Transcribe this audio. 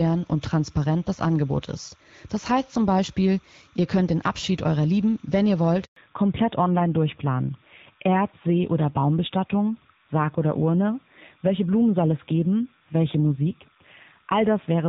modern und transparent das Angebot ist. Das heißt zum Beispiel, ihr könnt den Abschied eurer Lieben, wenn ihr wollt, komplett online durchplanen. Erd-, See- oder Baumbestattung, Sarg oder Urne, welche Blumen soll es geben, welche Musik. All das wäre